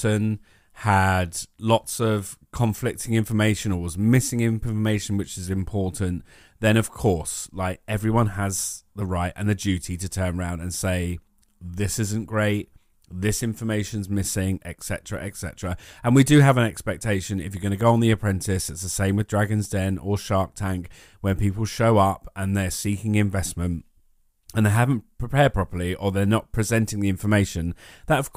written, had lots of conflicting information, or was missing information which is important, then of course, like everyone has the right and the duty to turn around and say, this isn't great, this information's missing, etc., etc. And we do have an expectation if you're going to go on The Apprentice, it's the same with Dragon's Den or Shark Tank, when people show up and they're seeking investment and they haven't prepared properly or they're not presenting the information, that of